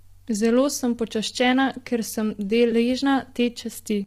Zelo sem počaščena, ker sem deležna te časti.